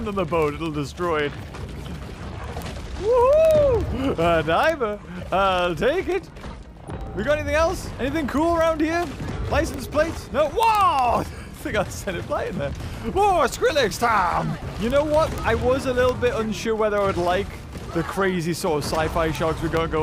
on the boat, it'll destroy it. Woohoo! A diver! Uh, I'll take it! We got anything else? Anything cool around here? License plates? No? Whoa! think I said it playing there. Whoa, Skrillex time! You know what? I was a little bit unsure whether I would like the crazy sort of sci-fi sharks we got